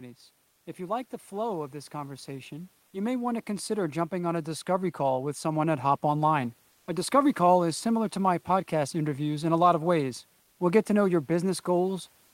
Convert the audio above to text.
companies. If you like the flow of this conversation, you may want to consider jumping on a discovery call with someone at Hop Online. A discovery call is similar to my podcast interviews in a lot of ways. We'll get to know your business goals,